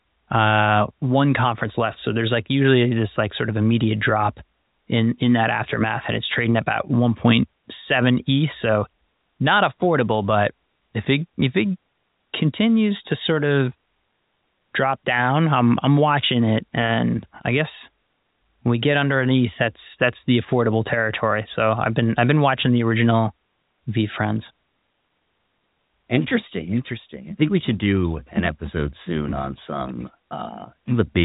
uh, one conference left, so there's like usually this like sort of immediate drop in in that aftermath, and it's trading up at 1.7 ETH, so not affordable, but if it if it continues to sort of drop down. I'm I'm watching it, and I guess we get underneath. That's that's the affordable territory. So I've been I've been watching the original VeeFriends. Interesting, interesting. I think we should do an episode soon on some uh the big